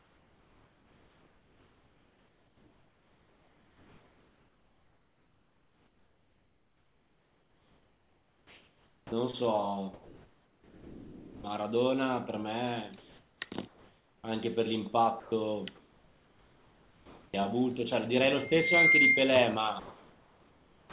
non so, mh, Maradona per me, anche per l'impatto che ha avuto, cioè direi lo stesso anche di Pelé, ma